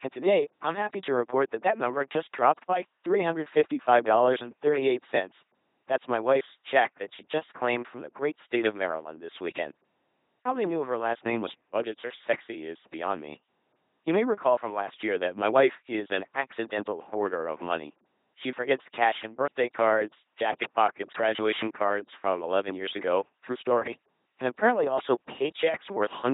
And today, I'm happy to report that that number just dropped by $355.38 that's my wife's check that she just claimed from the great state of Maryland this weekend. How they knew her last name was Budgets Are Sexy is beyond me. You may recall from last year that my wife is an accidental hoarder of money. She forgets cash in birthday cards, jacket pockets, graduation cards from 11 years ago, true story, and apparently also paychecks worth hundreds